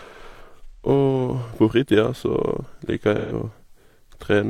Og på fritida så liker å trene.